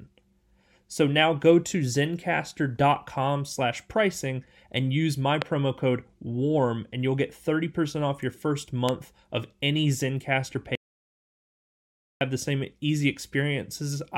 So now go to zencastr.com slash pricing and use my promo code WARM and you'll get 30% off your first month of any Zencastr paid have the same easy experiences